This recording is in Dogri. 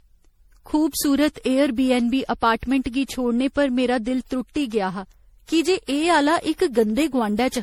खूबसूरत एयरबीऐन्नबी अपार्टमैंट गी छोड़ने पर मेरा दिल त्रुट्टी गेआ हा की जे एह् आह्‌ला इक गंदे गुआंढै च